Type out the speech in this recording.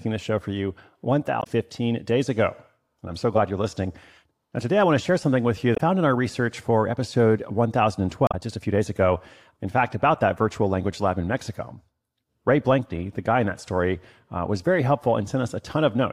making this show for you 1,015 days ago. And I'm so glad you're listening. Now, today I want to share something with you found in our research for episode 1012 just a few days ago. In fact, about that virtual language lab in Mexico. Ray Blakney, the guy in that story, uh, was very helpful and sent us a ton of